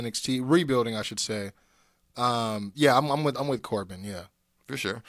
NXT, rebuilding, I should say. Um, yeah, I'm, I'm with I'm with Corbin. Yeah for sure.